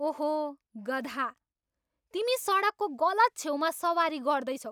ओहो, गधा। तिमी सडकको गलत छेउमा सवारी गर्दैछौ।